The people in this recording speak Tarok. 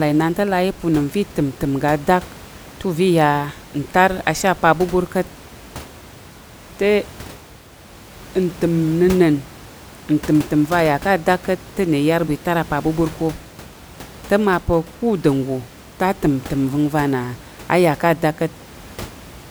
là inan te la ayi pa̱ unəm və itəm- ntəm ga dák te uvə iya ntar ashe ápá bubur kat. Te ntəm nnənən, ntəm- təm vá yá ká dák ka̱tte nna iyar bu itar ápá bubur ka̱. Te ma pa ko udango ta təm- ntəm vəngva na aya ka̱ a̱da̱k ka̱t.